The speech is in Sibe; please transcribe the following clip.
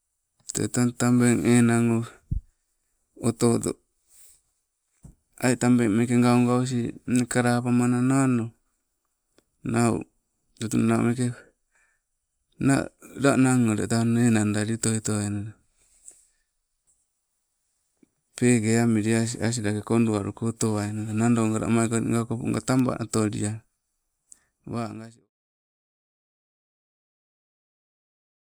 Tee tang tabeng enang o oto oto aii, tabeng meke gaugasi, nne kalapamanang o ono, nau, tutu nameke, la nang ule tang enandali otoitowainala. Peke amili aslake koduwaluko otowainala nado nga kamaikolinga okoponga taba otowai, wa nga asin, napo olawato nga nanga, ulikan amakoalunalan